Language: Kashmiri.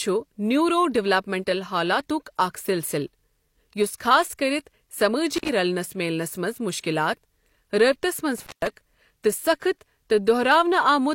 چھُ نیورو ڈیولپمنٹل حالاتُک اکھ سلسلہٕ ، یُس خاص کٔرِتھ، سمٲجی رلنس میلنس منز مٗشكِلات ، رٲبِطس منٛز تہٕ سخٕت تہٕ دوہراونہٕ آمٗت